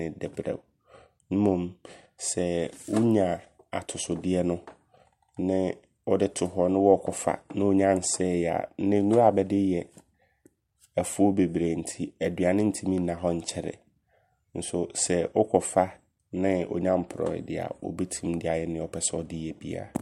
ne de brɛ wo. Mmom sɛɛ wonya atosodeɛ no ne wode to hɔ ne wɔɔkɔfa ne ɔnnya nsɛeyɛ a. Nnɛ nnuro a bɛdeyɛ afuo bebree nti aduuane ntim nna hɔ nkyɛre. Nso sɛ wokɔfa nee ɔnnya mporɔyɛ dea wobɛtim ayɛ neɛ wopɛ sɛ wode yɛ biaa.